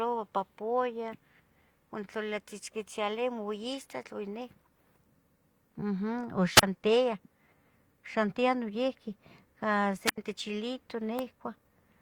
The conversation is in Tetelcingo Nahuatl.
papuya ua nictlalilia tzocotzi alemu ua istal ua ya necua, uhm u xantiah, xantia noyihqui, a senteh chilito nihcua,